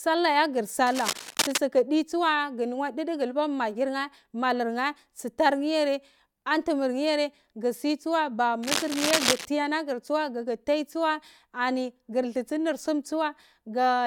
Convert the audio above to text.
sola ya gur sola tso tsi di tsuwai gu lungo dugulba magirne malorne tsitor nheh yare antum yane gu si tsuwai ba muzur nheh yar gu tiyanagur tsuwai gur toi tsuwai ani gur dwsti nurgum tso gu